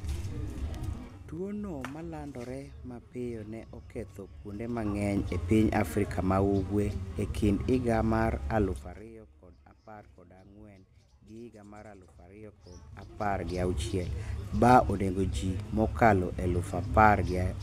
tuwo no ma landore ma pio ne oketho kuonde ma ng'eny e piny Afrika maugwe e kind higa mar aluf ariyo kod apar kod ang'wen gi higa mar aluf ariyo kod apar gi auchiel ba onego ji mokalo eluf apar gi